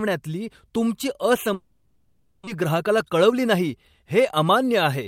पोहोचवण्यातली तुमची असमर्थता ग्राहकाला कळवली नाही हे अमान्य आहे.